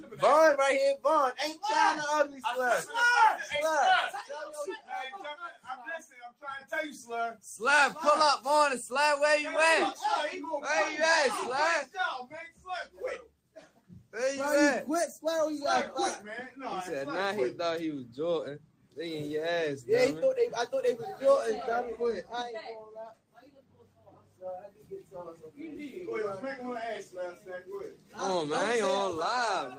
right here. Vaughn ain't trying to ugly slur. Slur. Slur. Tell your I'm listening. I'm trying to tell you, slur. Slur. Pull up, Vaughn, and slur where you at. Where you at, slur? Make slur quick. Where you at? Quit, slur. You got quit, man. No, he said, nah, he thought he was Jordan. They in your ass. Yeah, dummy. he thought they. I thought they was Jordan. Dummy, but I ain't going out. Oh man, I ain't all live, man.